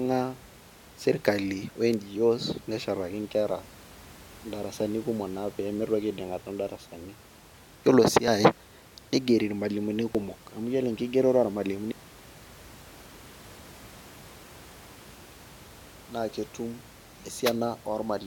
sirkali we NGOs neshetaki nkera darasani kumok naa pee neitoki aiding'a too darasani. iyiolo sii ae, neigeri ilmalimunj kumok. amu iyiolo enkigeroto oolmalimuninaa ketum esiana ake oormalimuni